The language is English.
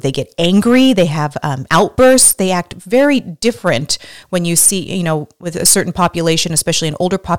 They get angry, they have um, outbursts, they act very different when you see, you know, with a certain population, especially an older